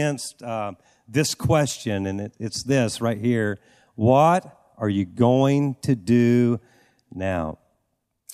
against uh, this question, and it, it's this right here What are you going to do now?